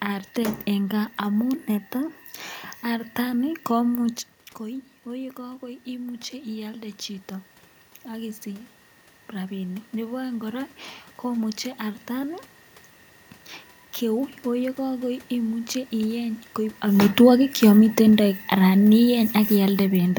artet eng' gaa, amu ne tai, artani komuch koi. Ko yekakoi, imuche ialde chito akisich rabinik. Nebo aeng' kora, komuche artani keui. Yeakakoui, koimuch ieny koib amitwogik yamiten taek, anan ieny akialde pendo.